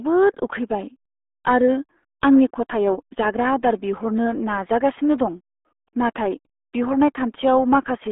जोबोद उखैबाय आरो आंनि खथायाव जाग्रा आदार बिहरनो नाजागासिनो दं, नाथाय बिहरनाय खान्थियाव माखासे